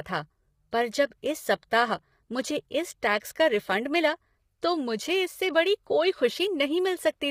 था पर जब इस सप्ताह मुझे इस टैक्स का रिफ़ंड मिला तो मुझे इससे बड़ी कोई खुशी नहीं मिल सकती